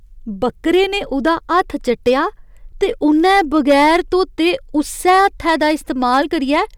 बक्करे ने उ'दा हत्थ चट्टेआ ते उ'न्नै बगैर धोते उस्सै हत्थै दा इस्तेमाल करियै